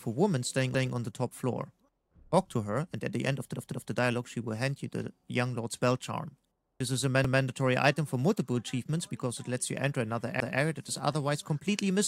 a woman staying on the top floor talk to her, and at the end of the dialogue she will hand you the Young Lord's Bell Charm. This is a mandatory item for multiple achievements because it lets you enter another area that is otherwise completely